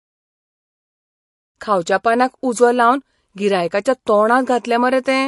कुशीच्या पानवाल्यान खावच्या पानाक उजो लावन गिरायकाच्या तोंडांत घातलें मरे तें!